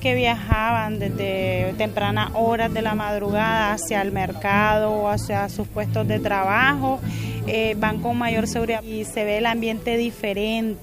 que viajaban desde tempranas horas de la madrugada hacia el mercado o hacia sus puestos de trabajo eh, van con mayor seguridad y se ve el ambiente diferente.